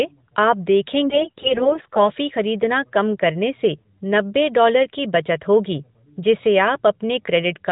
आप देखेंगें कि रोज़ कॉफ़ी खरीदना कम करने से नब्बे डॉलर की बचत होगी, जिसे आप अपने क्रेडिट